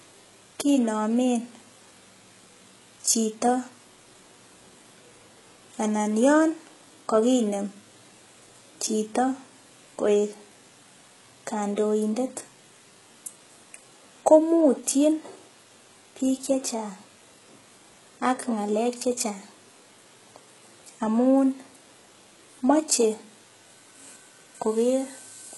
kinamen chito anan yon kakinem chito koek kandoindet komutyin biik che chang ak ngalek che chang amun moche koger